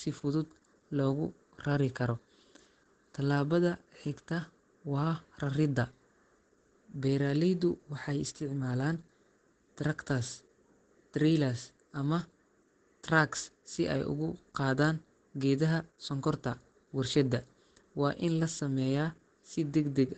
fudud loogu rari karo. Tallaabada xigta waa raridda. Beeraleydu waxay isticmaalaan tractors, trailers, ama trucks si ay ugu qaadaan geedaha sonkorta warshadda. Waa in la sameeyaa si degdeg